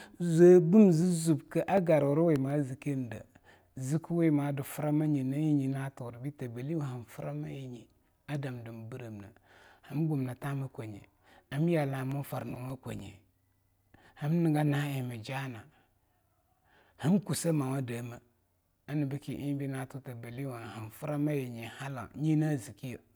zwea bim zii zubke a garwurawi ma zikkinide zikkiwe ma du framanye na eing nyina turi be ta bealiangwo han frama nyine a damda birreme hamgumnina thama kwanye am yalamu farnuwa kwanye ham niggah na eing mii jaa naa ham kusseh mawa deameh ana bikki eing be na thuta bealiangwo han frama yii nye hammo nyina zikkiyeag.